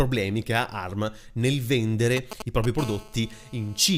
problemi che ha ARM nel vendere i propri prodotti in Cina,